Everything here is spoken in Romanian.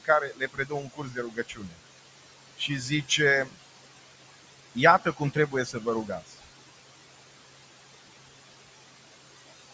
le predă un curs de rugăciune. Și zice, iată cum trebuie să vă rugați.